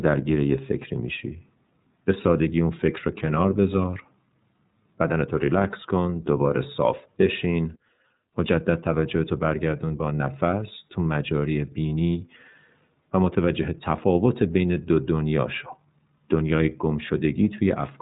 درگیر یه فکری میشی به سادگی اون فکر رو کنار بذار بدنتو ریلکس کن دوباره صاف بشین مجدد توجهتو برگردون با نفس تو مجاری بینی و متوجه تفاوت بین دو دنیا شو دنیای گمشدگی توی افکار